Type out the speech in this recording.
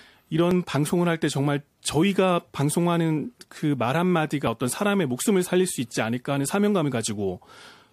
이런 방송을 할 때 정말 저희가 방송하는 그 말 한마디가 어떤 사람의 목숨을 살릴 수 있지 않을까 하는 사명감을 가지고